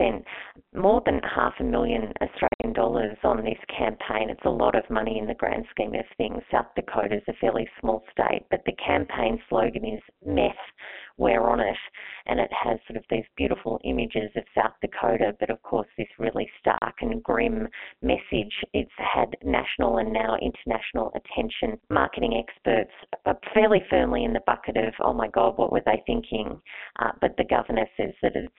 spent more than half a million Australian dollars on this campaign. It's a lot of money in the grand scheme of things. South Dakota is a fairly small state, but the campaign slogan is meth, we're on it. And it has sort of these beautiful images of South Dakota, but of course, this really stark and grim message. It's had national and now international attention. Marketing experts are fairly firmly in the bucket of, oh my God, what were they thinking? Uh, but the governor says that it's